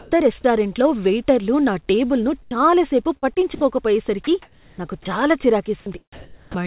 కొత్త రెస్టారెంట్లో వెయిటర్లు నా టేబుల్ను చాలా సేపు పట్టించుకోకపోయేసరికి నాకు చాలా చిరాకేసింది.